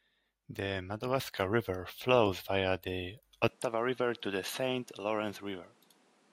The Madawaska River flows via the Ottawa River to the Saint Lawrence River.